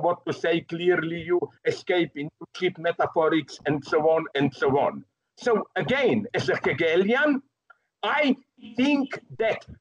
what to say clearly, you escape into cheap metaphorics and so on and so on. So again, as a Hegelian, I think that